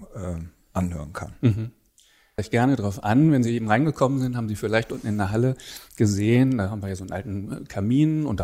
äh, anhören kann. Mhm. gleich gerne drauf an. Wenn Sie eben reingekommen sind, haben Sie vielleicht unten in der Halle gesehen, da haben wir ja so einen alten äh, Kamin und da